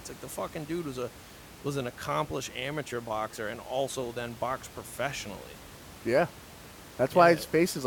Like the fucking dude was a was an accomplished amateur boxer and also then boxed professionally. Yeah, that's yeah. why his face is